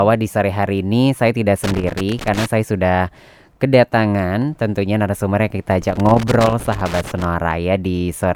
Bahwa di sore hari ini saya tidak sendiri Karena saya sudah kedatangan tentunya narasumber yang kita ajak ngobrol sahabat Sonora ya di sore